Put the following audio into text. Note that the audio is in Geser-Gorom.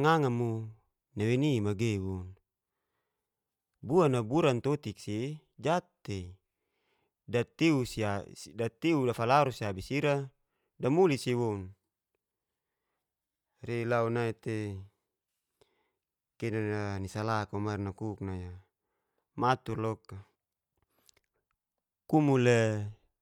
mo nawei ni magei woun bua naguran totik si jat'tei datiu datiu dafalaru si abis ira dmuli si woun, rei lu nai tei kenara ni salak wo mari nakuk nai matur loka kumu le